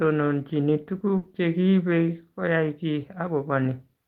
netondonochini tuguk chegiibe koyay giiy agoba ni